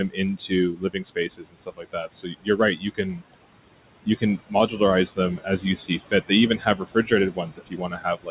into living spaces and stuff like that. So you're right. You can you can modularize them as you see fit. They even have refrigerated ones if you want to have like cold